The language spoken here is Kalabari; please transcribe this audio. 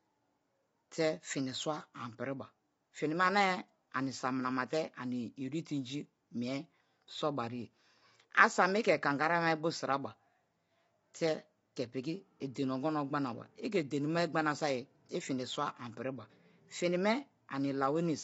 te̱ fini swa ani piniba. Finime ane ani samuno mate ani irete inji mie sob arie, asan me i ke̱ kangarame bo siraba te ke edenime gbanate ifini sira anippiriba finime finilaweni